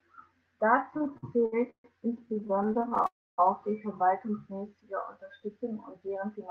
Dazu zählt insbesondere auch die verwaltungsmäßige Unterstützung und deren